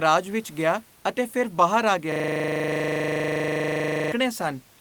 garage ਵਿੱਚ ਗਿਆ ਅਤੇ ਫਿਰ ਬਾਹਰ ਆ ਗਿਆ ਚੀਕਣੇ ਸਨ